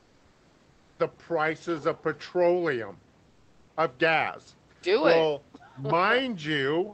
the prices of petroleum, of gas. Do it. Well, mind you,